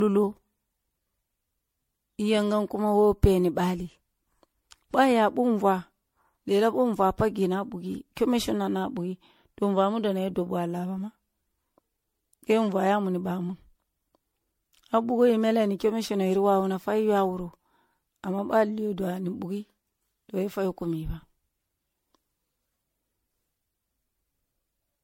huloh, iyankam kuma wo peni ɓali, ɓoh aya ɓom nvuah lela boh nvuah paghgi na ɓughi keme shinnung na bughi to nvuah mini ya dob ɓoh a lah bama the nvuah ya wuni ɓamun, boh a ɓugho yi ele ni kyomi shine long yiri wawuna fwa yuah a wuro, amma ɓoh lidua ni bughi, toh ya fwah kumi ba